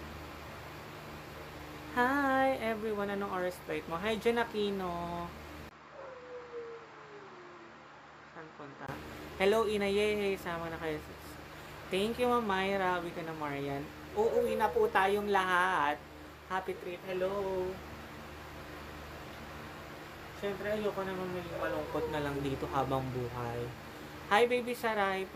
Hi everyone, anong oras flight mo? Hi Jen Aquino saan punta. Hello, Ina Yehe. Sama na kayo. Thank you, Ma'am Myra. Uwi ka na, Marian. Uuwi na po tayong lahat. Happy trip. Hello. Siyempre, ayoko naman maging malungkot na lang dito habang buhay. Hi, baby Sarai.